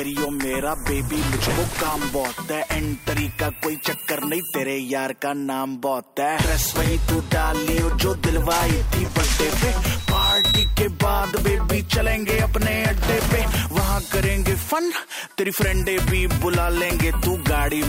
करियो मेरा बेबी मुझको काम बहुत है एंट्री का कोई चक्कर नहीं तेरे यार का नाम बहुत है ड्रेस वही तू डाल लियो जो दिलवाई थी बर्थडे पे पार्टी के बाद बेबी चलेंगे अपने अड्डे पे वहाँ करेंगे फन तेरी फ्रेंडे भी बुला लेंगे तू गाड़ी